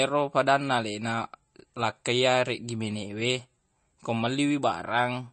ero fadanna alena lakkai eyareggi bene we ko melli wi barang